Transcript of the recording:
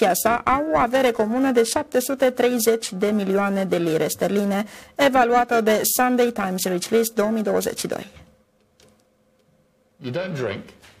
sa au o avere comună de 730 de milioane de lire sterline, evaluată de Sunday Times Rich List 2022. You don't drink.